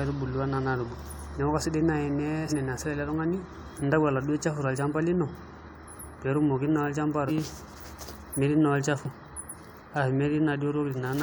enaduo naatubulutua neeku kasidai teneesi ena naasita ele tung'ani nintau oladuo chafu tolchamba lino pee etumoki naa olchamba metii olchafu ashu metii inaduo tokitin